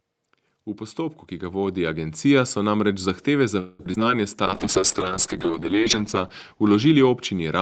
V postopku, ki ga vodi agencija, so namreč zahteve za priznanje statusa stranskega udeleženca vložili občini